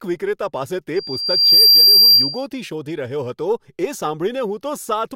વિક્રેતા પાસે તે પુસ્તક છે જેને હું યુગોથી શોધી રહ્યો હતો એ સાંભળીને હું તો સાતમા